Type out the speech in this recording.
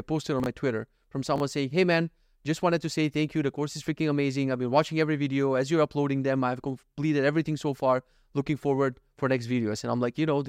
posted on my Twitter from someone saying, hey man, just wanted to say thank you. The course is freaking amazing. I've been watching every video as you're uploading them. I've completed everything so far. Looking forward for next videos. And I'm like, you know, the